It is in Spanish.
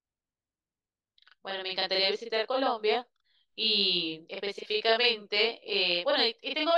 Bueno, me encantaría visitar Colombia y específicamente, eh, bueno, y, y tengo